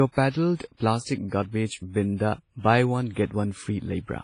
Pedal plastic garbage ꯕꯤꯟꯗ buy one get one free ꯂꯩꯕꯔ?